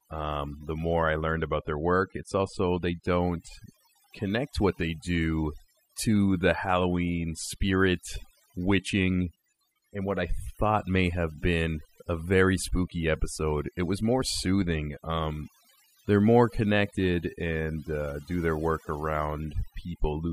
Um, the more I learned about their work, it's also they don't connect what they do to the Halloween spirit, witching, and what I thought may have been a very spooky episode. It was more soothing. Um, they're more connected and uh, do their work around people